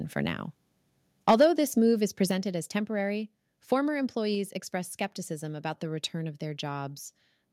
for now. Although this move is presented as temporary, former employees express skepticism about the return of their jobs,